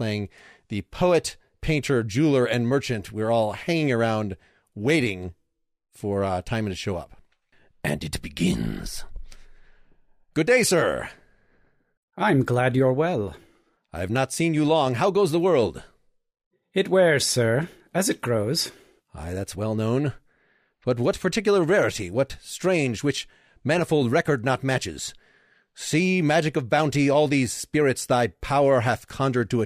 playing the poet, painter, jeweler, and merchant. We're all hanging around waiting for uh, Timon to show up, and it begins. Good day, sir. I'm glad you're well. I have not seen you long. How goes the world? It wears, sir, as it grows. Ay, that's well known. But what particular rarity, what strange, which manifold record not matches? See, magic of bounty, all these spirits thy power hath conjured to